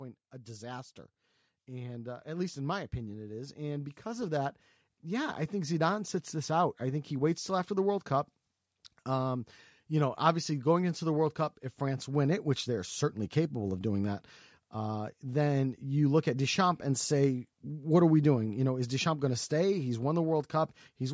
a disaster, and uh, at least in my opinion it is. And because of that, yeah, I think Zidane sits this out. I think he waits till after the World Cup. Um, you know, obviously going into the World Cup, if France win it, which they're certainly capable of doing that, uh, then you look at Deschamps and say, what are we doing? You know, is Deschamps going to stay? He's won the World Cup. He's